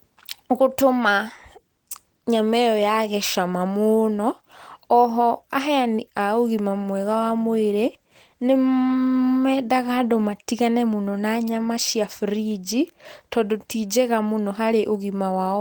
gũtũma nyama ĩyo yage cama mũno, oho aheani a ũgima mwega wa mwĩrĩ, nĩ mendaga andũ matigane mũno na yama cia brinji, tondũ ti njega mũno harĩ ũgima wao